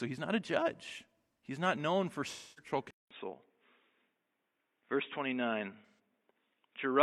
he's not a judge. He's not known for spiritual counsel. Verse 29.